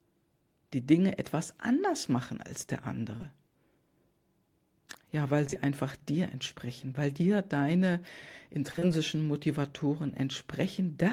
die Dinge etwas anders machen als der andere. Ja, weil sie einfach dir entsprechen, weil dir deine intrinsischen Motivatoren entsprechen. Das